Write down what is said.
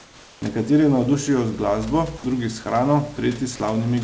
Nekateri navdušijo z glasbo, drugi s hrano, tretji s slavnimi